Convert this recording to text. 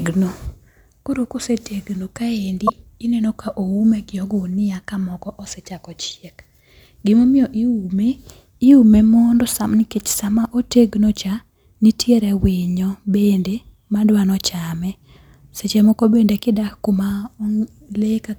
Koro kosetegno kaendi ineno ka oume gi ogunia ka moko osechako chiek. Gima omiyo iume, iume mondo nikech sama otegno cha nitiere winyo bende madwaro ni ochame. Seche moko gidak kuma lee